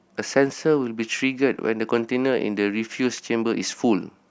a sensor will be triggered when the container in the refuse chamber is full